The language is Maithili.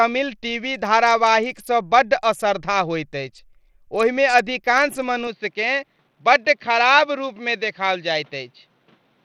तमिल टी. वी. धारावाहिकसँ बड्ड असरधा होइत अछि ओहिमे अधिकांश मनुष्यकेँ बड्ड खराब रूपमे देखाओल जायत अछि।